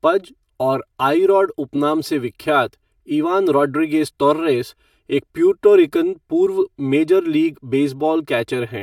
पज' और 'A Rod' उपनाम से विख्यात इवान रोड्रीगेज़ तोर्रेस, एक प्यूर्टो रिकन पूर्व मेजर लीग बेसबॉल कैचर है।